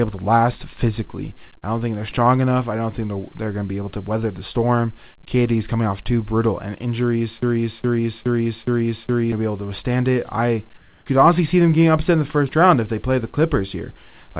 be able to last physically. I don't think they're strong enough. I don't think they're, they're going to be able to weather the storm. KD's coming off two brutal and injuries. they'll be able to withstand it. I could honestly see them getting upset in the first round if they play the Clippers here.